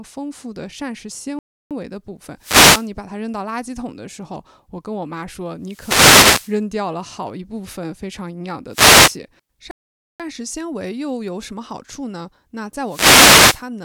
丰富的膳食纤维的部分。当你把它扔到垃圾桶的时候，我跟我妈说，你可能扔掉了好一部分非常营养的东西。膳食纤维又有什么好处呢？那在我看来，它能